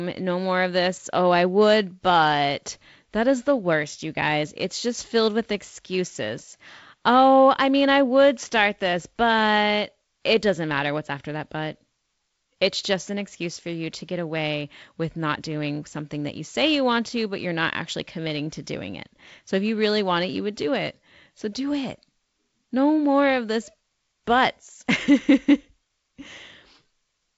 No more of this, oh, I would, but that is the worst, you guys. It's just filled with excuses. Oh, I mean, I would start this, but it doesn't matter what's after that, but it's just an excuse for you to get away with not doing something that you say you want to, but you're not actually committing to doing it. So if you really want it, you would do it. So do it. No more of this buts.